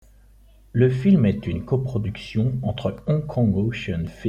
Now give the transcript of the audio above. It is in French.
Le film est une co-production entre Hong Kong Ocean